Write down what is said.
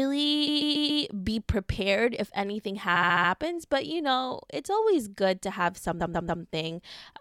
really be prepared if anything happens. But you know, it's always good to have something